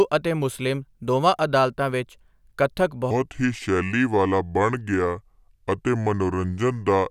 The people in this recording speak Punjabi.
ਅਤੇ ਮੁਸਲਿਮ ਦੋਵਾਂ ਅਦਾਲਤਾਂ ਵਿੱਚ, ਕੱਥਕ ਬਹੁਤ ਹੀ ਸ਼ੈਲੀ ਵਾਲਾ ਬਣ ਗਿਆ ਅਤੇ ਮਨੋਰੰਜਨ ਦਾ